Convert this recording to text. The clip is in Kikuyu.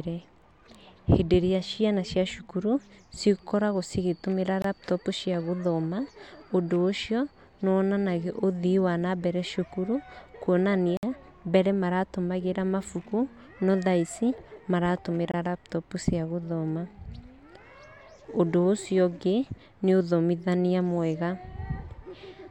mbere. Hĩndĩ ĩrĩa ciana cia cukuru cikoragwo cigĩtũmĩra laptop cia gũthoma, ũndũ ũcio nĩ wonanagia ũthii wa na mbere cukuru, konania, mbere maratũmagĩra mabuku, no tha ici maratũmĩra laptop cia gũthoma. Ũndũ ũcio ũngĩ, nĩ ũthomithania mwega.